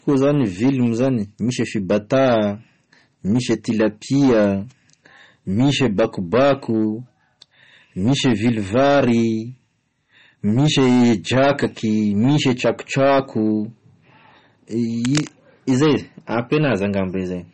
koa zany, e vily moa zany: misy e fibatà, misy e tilapia, misy e bakobako, misy e vilivary, misy e drakaky, misy e trakotrako, i- izay e, ampy anazy angamba izay.